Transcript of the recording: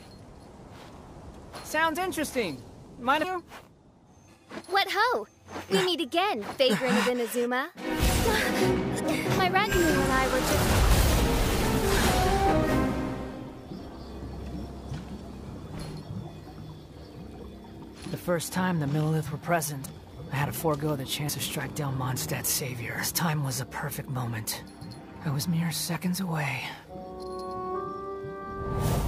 Sounds interesting. Mind you? What ho! We meet again, vagrant of Inazuma. My Randu and I were just... The first time the Millelith were present, I had to forego the chance to strike down Mondstadt's savior. This time was a perfect moment. I was mere seconds away.